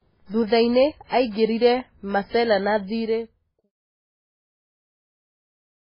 Thuthainĩ aingĩrire Masela na thiirĩ kuna Bayani Monika.